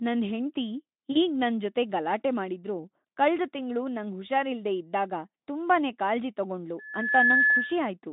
ನನ್ ಹೆಂಡ್ತಿ ಈಗ ನನ್ ಜೊತೆ ಗಲಾಟೆ ಮಾಡಿದ್ರೂ ಕಳ್ದ ತಿಂಗ್ಳು ನಂಗ್ ಉಷಾರಿಲ್ದೆ ಇದ್ದಾಗ ತುಂಬಾನೇ ಕಾಳ್ಜಿ ತಗೊಂಡ್ಳು ಅಂತ ನಂಗ್ ಖುಷಿ ಆಯ್ತು.